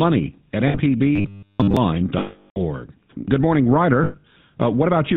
money at mpbonline.org. Good morning, Ryder. Uh, what about you?